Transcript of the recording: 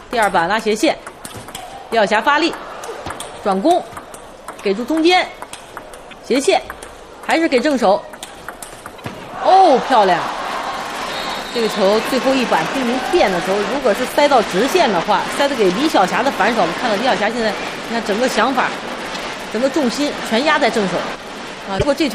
第二板拉斜线，李晓霞发力转攻，给住中间斜线，还是给正手，哦，漂亮。这个球最后一板丁宁变的时候，如果是塞到直线的话，塞的给李晓霞的反手。我们看到李晓霞现在，你看整个想法，整个重心全压在正手啊。果这